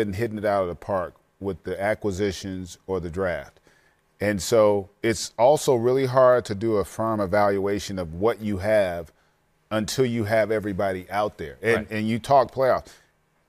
hitting it out of the park with the acquisitions or the draft. And so it's also really hard to do a firm evaluation of what you have until you have everybody out there. And, right. and you talk playoffs.